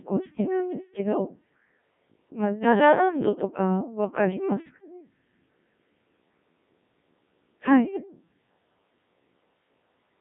構好きなんですけど、まあ、ララランドとかわかりますかね。はい、